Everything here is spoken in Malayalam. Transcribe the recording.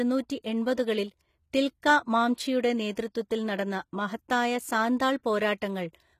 ആയിരത്തിഎഴുനൂറ്റിഎണ്‍പതുകളിൽ തിൽക മാംഝിയുടെ നേതൃത്വത്തിൽ നടന്ന മഹത്തായ സാന്താൾ പോരാട്ടങ്ങൾ